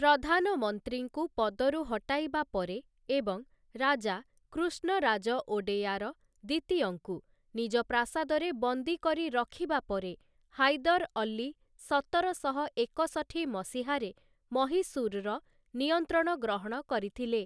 ପ୍ରଧାନମନ୍ତ୍ରୀଙ୍କୁ ପଦରୁ ହଟାଇବା ପରେ ଏବଂ ରାଜା କୃଷ୍ଣରାଜ ଓଡେୟାର ଦ୍ୱିତୀୟଙ୍କୁ ନିଜ ପ୍ରାସାଦରେ ବନ୍ଦୀ କରି ରଖିବା ପରେ ହାଇଦର୍‌ ଅଲ୍ଲୀ ସତରଶହ ଏକଷଠି ମସିହାରେ ମହୀଶୂର୍‌ର ନିୟନ୍ତ୍ରଣ ଗ୍ରହଣ କରିଥିଲେ ।